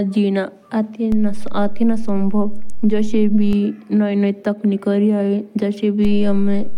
जीना अति ना संभव जस एबी नोए नोए तक्निको री होए। जूस एभी हमें